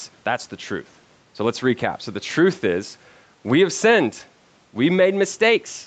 that's the truth. So let's recap. So the truth is we have sinned. We made mistakes.